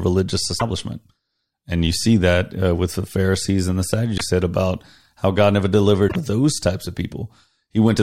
religious establishment. And you see that uh, with the Pharisees and the Sadducees, said about how God never delivered of those types of people. He went to